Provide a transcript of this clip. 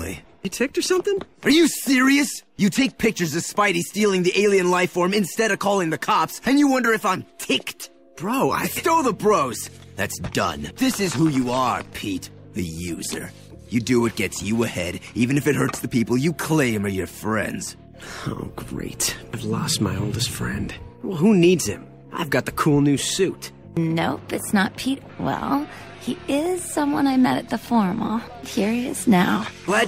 You ticked or something? Are you serious? You take pictures of Spidey stealing the alien life form instead of calling the cops, and you wonder if I'm ticked? Bro, I... Stow the bros! That's done. This is who you are, Pete. A user. You do what gets you ahead, even if it hurts the people you claim are your friends. Oh, great. I've lost my oldest friend. Well, who needs him? I've got the cool new suit. Nope, it's not Pete. Well, he is someone I met at the formal. Here he is now. Glad